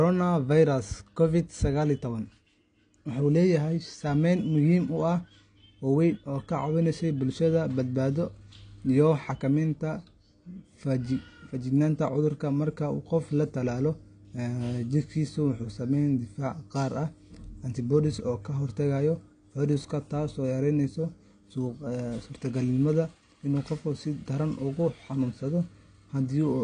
coronavirus COVID-19 wuxuu leeyahay saameyn muhiim ah oo weyn oo ka caawisay bulshada badbaado iyo xakameynta faafitaanka cudurka. Marka qof la tallaalo, jirkiisu wuxuu sameeyaa difaac gaar ah antibodies oo ka hortaga fayraska, taasoo yareyneysa suurtagalnimada in qofku si daran ugu xanuunsado haddii uu